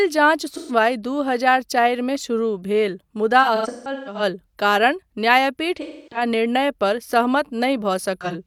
जाञ्च सुनवाइ दू हजार चारिमे शुरू भेल मुदा असफल रहल कारण न्यायपीठ एकटा निर्णय पर सहमत नहि भऽ सकल।